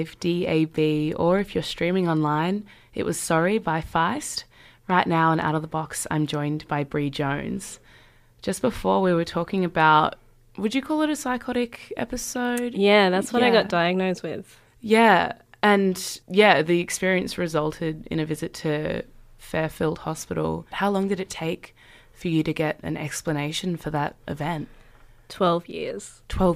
DAB, or if you're streaming online, it was Sorry by Feist. Right now, and out of the box, I'm joined by Bre Jones. Just before, we were talking about would you call it a psychotic episode? Yeah, that's what yeah. I got diagnosed with. Yeah, and yeah, the experience resulted in a visit to Fairfield Hospital. How long did it take for you to get an explanation for that event? 12 years. 12